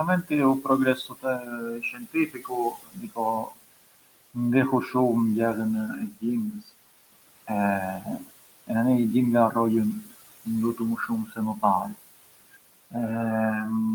Sicuramenti u progessu scientificu ndihu shumë gjellën të gjindes e nani gjindja rrojën ndutu më shumë se më para, e